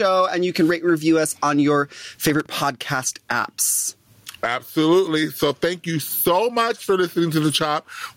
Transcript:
show and you can rate and review us on your favorite podcast apps. Absolutely. So thank you so much for listening to The Chop.